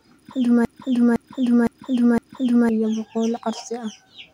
Dumaashigay iyo baaquli casri ah